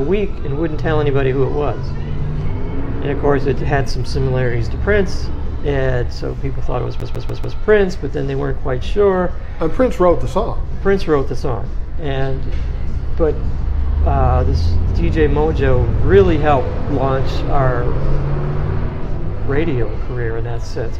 week and wouldn't tell anybody who it was. And of course, it had some similarities to Prince, and so people thought it was Prince, but then they weren't quite sure. And Prince wrote the song. Prince wrote the song, and but uh, this DJ Mojo really helped launch our radio career in that sense